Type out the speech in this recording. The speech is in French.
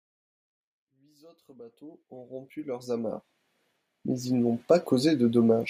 Huit autres bateaux ont rompu leurs amarres, mais ils n'ont pas causé de dommages.